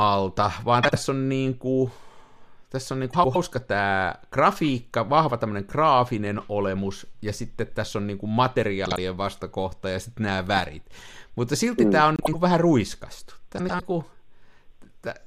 sattumalta, vaan tässä on niin kuin, tässä on niin kuin hauska tämä grafiikka, vahva tämmöinen graafinen olemus, ja sitten tässä on niin kuin materiaalien vastakohta, ja sitten nämä värit. Mutta silti mm. tämä on niin kuin vähän ruiskastu. Tämä on niin kuin,